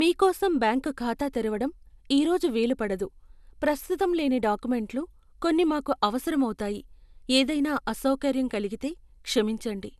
మీ కోసం బ్యాంకు ఖాతా తెరవటం ఈ రోజు వీలు పడదు. ప్రస్తుతం లేని డాక్యుమెంట్లు కొన్ని మాకు అవసరం అవుతాయి. ఏదైనా అసౌకర్యం కలిగితే క్షమించండి.